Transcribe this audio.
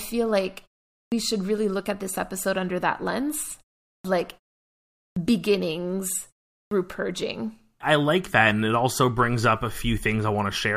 feel like we should really look at this episode under that lens of like beginnings through purging. I like that. And it also brings up a few things I want to share,